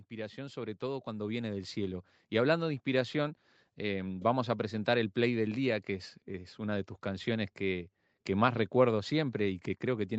inspiración, sobre todo cuando viene del cielo. Y hablando de inspiración, em, vamos a presentar el Play del Día, que es, una de tus canciones que, más recuerdo siempre y que creo que tiene